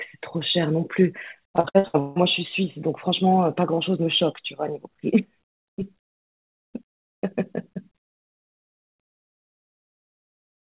c'est trop cher non plus. Après, enfin voilà, moi je suis suisse, donc franchement, euh, pas grand-chose me choque, tu vois, niveau prix.